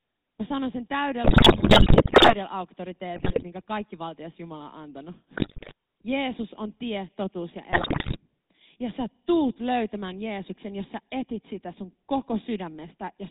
Mä sanon sen täydellä varmuudella ja täydellä auktoriteetilla, minkä kaikki valtias Jumala on antanut. Jeesus on tie, totuus ja elämä. Ja sä tuut löytämään Jeesuksen, jos sä etit sitä sun koko sydämestä ja